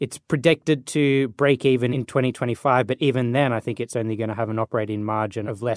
it's predicted to break even in 2025, but even then, I think it's only going to have an operating margin of less